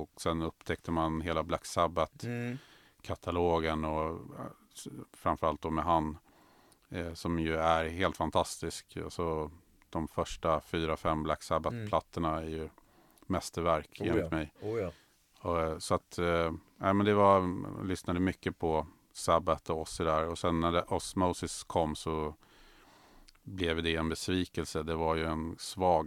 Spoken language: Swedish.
och sen upptäckte man hela Black Sabbath. Mm. Katalogen och eh, framförallt då med han. Eh, som ju är helt fantastisk. Alltså, de första fyra, fem Black Sabbath-plattorna mm. är ju mästerverk oh, enligt mig. Oh, ja. och, eh, så att, eh, men det var, mm, lyssnade mycket på Sabbath och Ozzy där. Och sen när det, Osmosis kom så blev det en besvikelse. Det var ju en svag